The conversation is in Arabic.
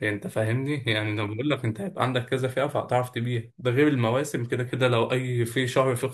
أنت فاهمني يعني أنا بقول لك أنت هيبقى عندك كذا فئة فهتعرف تبيع ده غير المواسم كده كده لو أي في شهر فيه